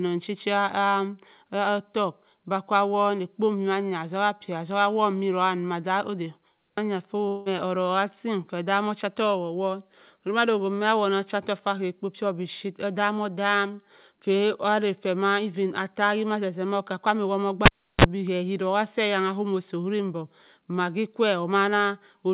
ennon chi ko ott oh aka awona ekpo pi ma atzinna a wonh mẹ erowa ma za oda wan-ye erowa fe odami ocha ottoh owon owuribe mado owowa me awone ocha-ayimi ma zẹzẹ ma okka kwaam obaak be erowa se eyan-nna ko-mo si owuri mbong maggi kwa omona